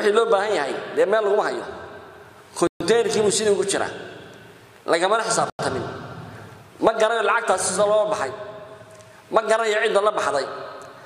wixii loo baahan yahay dee meel laguma hayo konteynerkiibuu sidii ugu jiraa lagamana xisaabtamin ma garanayo lacagtaasi sida loo baxay ma garanayo cidda la baxday